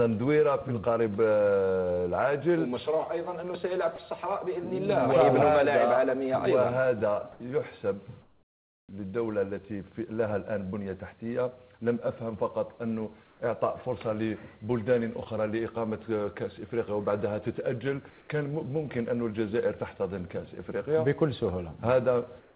دويره في القريب آه، العاجل ومشروع ايضا انه سيلعب في الصحراء باذن الله ويبنى ملاعب عالميه ايضا وهذا يحسب للدولة التي في لها الآن بنية تحتية لم أفهم فقط أنه إعطاء فرصة لبلدان أخرى لإقامة كأس إفريقيا وبعدها تتأجل كان ممكن أن الجزائر تحتضن كأس إفريقيا بكل سهولة هذا